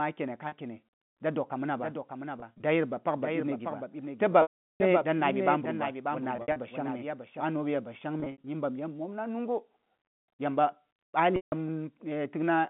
mah kene ka kene da dob kam mana ba da yei ba pag ba bibne ghi ba teb ba bibne da ngha bi ba nburum ba iya na bi ya ba shangme bah no bi ya ba shongme nyimbam ya mom na nungho yamba bali ya tigna